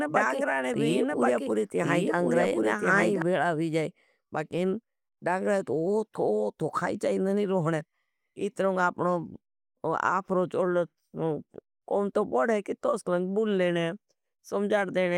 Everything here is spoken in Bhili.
दांगराये भी न। बहटं की मंग पूर्वेरी ती यहां डांगराये यहां ही भेला ही जाए बाखिं डांगराये। तो ओ। थुका थोखाई चाई ननी रोहने एह तुमा आपनों आपरोज ओडलोथ कौन तो पड़ा है। कि तो उसने बुल लेने, समझाट देने,